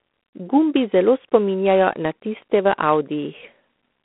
Gumbi zelo spominjajo na tiste v audijih.